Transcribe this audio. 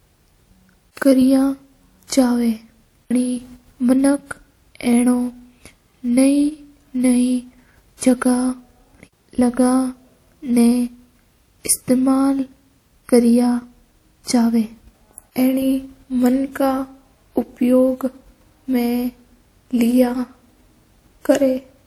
मा काम मा लेया कर ह हर जगा अलग-अलग विन्ज़न काम म लावा हा।